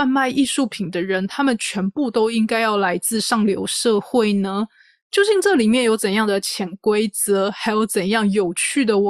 卖艺术品的人，他们全部都应该要来自上流社会呢？究竟这里面有怎样的潜规则，还有怎样有趣的